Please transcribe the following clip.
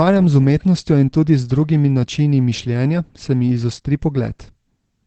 ukvarjam z umetnostjo in tudi z drugimi načini mišljenja, se mi izostri pogled.